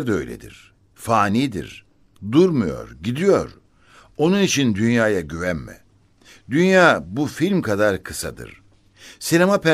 de öyledir. Fanidir. Durmuyor, gidiyor. Onun için dünyaya güvenme. Dünya bu film kadar kısadır. Sinema